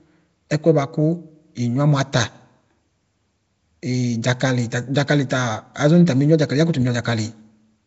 ɛkʋa bʋakʋ yenʋau mʋ ata e dzakali dzakalita azɔnʋ tamenyva dzakali yakʋtʋ nyva dzakali